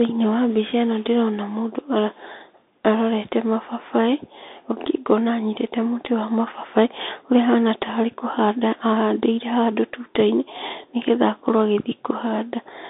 Thĩinĩ wa mbica ĩno ndĩrona mũndũ arorete mababaĩ, ngona anyitĩte mũtĩ wa mababaĩ, ũrĩa ahana tarĩ kũhanda ahandĩire handũ tuta-inĩ, nĩgetha akorwo agĩthiĩ kũhanda.